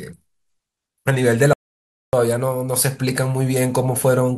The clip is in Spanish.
a nivel de la todavía no, no se explican muy bien cómo fueron